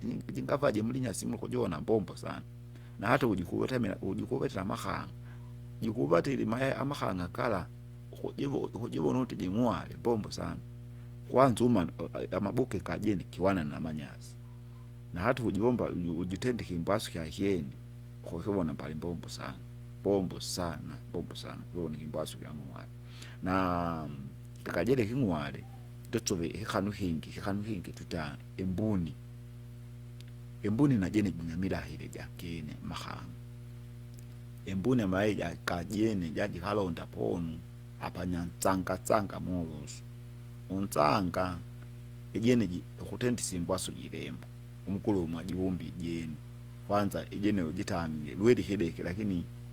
jingava jemlinyasi mula ukujivona mbombo sana. Na hata ukuji kuutamila uju ukuvetera amakanga, jukuvatire imaye- amakang'a gala, ukujivu- ukujivona uti jingwale mbombo sana. Kwanaza umana u- ae- amaboke kajene ikiwana namanysi. Na hata uvujivomba uju- ujitendike ikimbwasu kyakyene, ukukivona pali mbombo sana, mbombo sana, mbombo sana, kivona ikimbwasu kyamumana, naamu ndikajileke iking'wale nditsuve ikikanu ikingi ikikanu ikingi tuita, imbuni, imbuni najene jinamilahili jakine mahanu, imbuni amayi jakajene jajikalonda ponu, apanyansanga sanga molusu, unsanga, ijene ji ukutendi isimbwasu jiremba, umukuluma juvumbe ijene, kwanza ijene ujitamie, lwiri ikideki lakini,